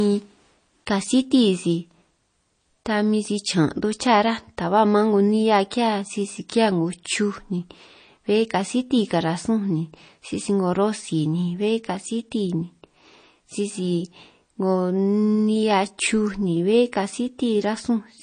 min kasiti si ta min si chiñan' toj cha ráj, ta ba maan 'ngo nihia ki'hia sisi ki'hia 'ngo chuj bé kasiti karasunj ni, sisi 'ngo rosi ni bé kasiti ni sisi 'ngo nihia chuj ni bé kasiti ránj sun